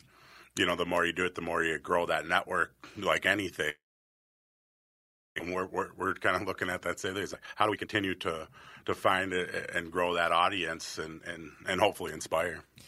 you know the more you do it the more you grow that network like anything when we're, we're, we're kind of looking at that say there's like how do we continue to to find and grow that audience and and and hopefully inspire